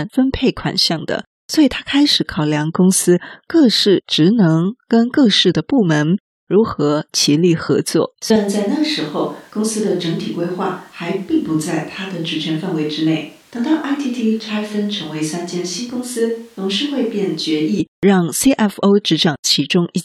分配款项的。所以他开始考量公司各式职能跟各式的部门。”如何齐力合作？虽然在那时候，公司的整体规划还并不在他的职权范围之内。等到 ITT 拆分成为三间新公司，董事会便决议让 CFO 执掌其中一